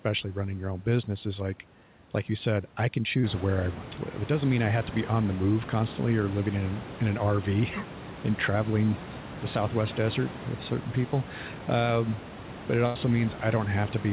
especially running your own business is like, like you said, I can choose where I want to live. It doesn't mean I have to be on the move constantly or living in, in an RV and traveling the Southwest desert with certain people. Um, but it also means I don't have to be